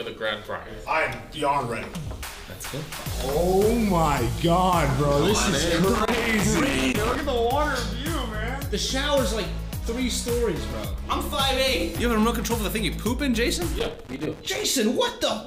the grand prize? I am beyond ready. That's good. Oh my god, bro, this is crazy. Look at the water view, man. The shower's like three stories, bro. I'm 5'8". You have a remote control for the thing you poop in, Jason? Yeah, we do. Jason, what the?